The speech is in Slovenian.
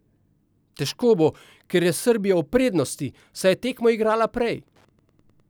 Težko bo, ker je Srbija v prednosti, saj je tekmo igrala prej.